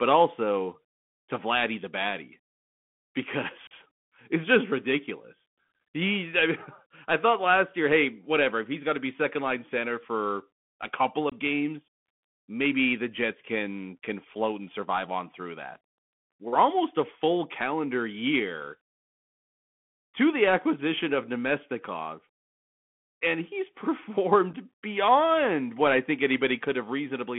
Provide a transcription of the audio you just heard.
but also to Vladdy the Batty, because it's just ridiculous. He, I, I thought last year, hey, whatever. If he's got to be second line center for a couple of games, maybe the Jets can can float and survive on through that. We're almost a full calendar year to the acquisition of Namestnikov, and he's performed beyond what I think anybody could have reasonably